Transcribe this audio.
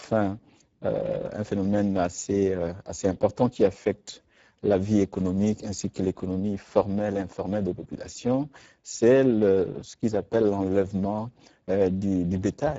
enfin, un phénomène assez important qui affecte la vie économique ainsi que l'économie formelle et informelle de population, c'est ce qu'ils appellent l'enlèvement euh, du, bétail.